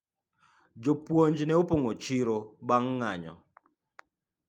walimu walijaa sokoni baada ya mgomo